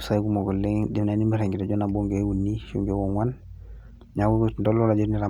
mpisai kumok. Iindim naai nimirr enkitejo nabo nkiek uni ashu nkiek ong'wan. Neeku idol ajo teniramat